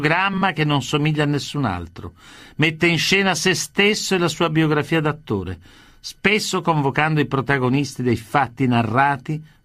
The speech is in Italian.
programma che non somiglia a nessun altro. Mette in scena se stesso e la sua biografia d'attore, spesso convocando i protagonisti dei fatti narrati